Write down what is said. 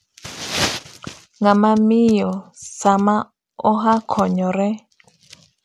ng'ama miyo sama oya konyore